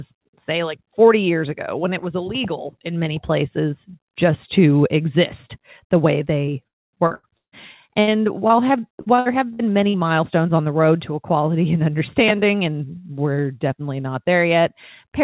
say like 40 years ago when it was illegal in many places just to exist the way they were. And while have while there have been many milestones on the road to equality and understanding, and we're definitely not there yet,